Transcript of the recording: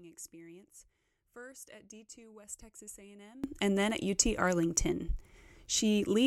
experience, first at D2 West Texas A&M and then at UT Arlington. She leaves